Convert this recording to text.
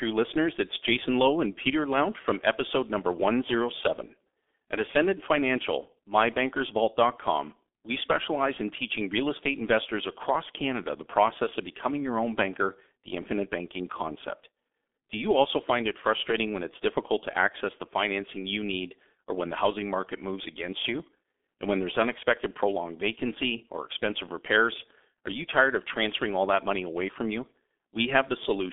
listeners, it's Jayson Lowe and Peter Lount from episode number 107. At Ascendant Financial, mybankersvault.com, we specialize in teaching real estate investors across Canada the process of becoming your own banker, the infinite banking concept. Do you also find it frustrating when it's difficult to access the financing you need or when the housing market moves against you? And when there's unexpected prolonged vacancy or expensive repairs, are you tired of transferring all that money away from you? We have the solution